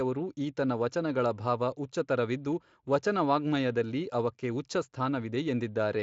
ಈತನ ವಚನಗಳ ಭಾವ ಉಚ್ಚತರವಿದ್ದು ವಚನವಾಙ್ಮಯದಲ್ಲಿ ಅವಕ್ಕೆ ಉಚ್ಚಸ್ಥಾನವಿದೆ ಎಂದಿದ್ದಾರೆ.